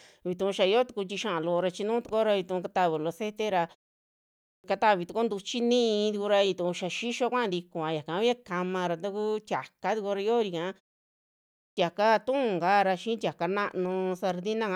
vituu xia yoo tuku tixia'a loo ra chinuu tukuoa vituu katavi loo cete ra katavi tukuo ntuchi ni'i tukura tuu xia xixio kuaa tikuva yaka kua kama ta kuu tiaka tukura yiorika tiaka atún kaara xii tiaka naanu sardina